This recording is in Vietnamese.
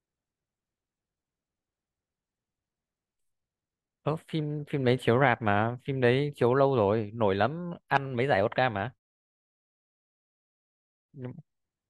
Ờ, phim phim đấy chiếu rạp mà phim đấy chiếu lâu rồi nổi lắm ăn mấy giải Oscar mà